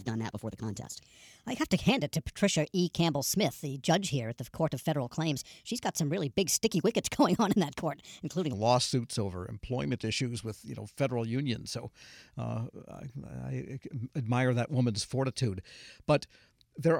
done that before the contest. I have to hand it to Patricia E. Campbell Smith, the judge here at the Court of Federal Claims. She's got some really big sticky wickets going on in that court, including lawsuits over employment issues with you know federal unions. So uh, I, I admire that woman's fortitude, but there